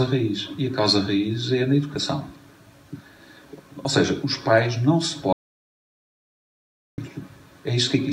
raiz. E a causa raiz é na educação. Ou seja, os pais não se podem filhos. É isto que aqui